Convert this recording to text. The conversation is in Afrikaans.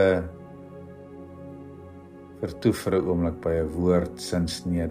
vertoe vir 'n oomblik by 'n woord sinsnede